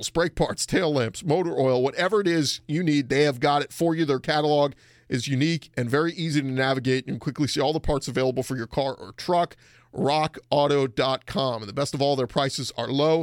brake parts, tail lamps, motor oil, whatever it is you need, they have got it for you. Their catalog is unique and very easy to navigate. You can quickly see all the parts available for your car or truck rockauto.com. And the best of all, their prices are low.